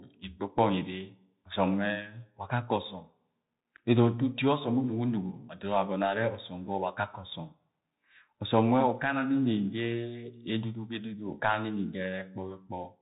ikpọkpọng ire ọsọm ngẹ wa akakẹ ọsọm ọsọm nwẹ ukana nini ga ẹdudu ga edudu ukana nini ga ẹkpọ ga ẹkpọ